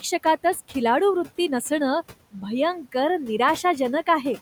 प्रशिक्षकातच खिलाडूवृत्ती नसणं भयंकर निराशाजनक आहे.